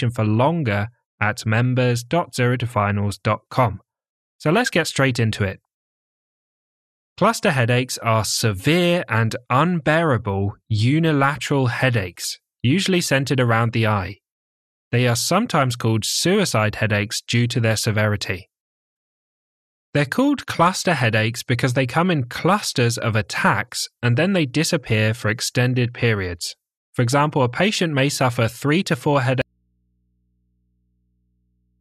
for longer at members.zerotofinals.com. So let's get straight into it. Cluster headaches are severe and unbearable unilateral headaches, usually centered around the eye. They are sometimes called suicide headaches due to their severity. They're called cluster headaches because they come in clusters of attacks and then they disappear for extended periods. For example, a patient may suffer three to four headaches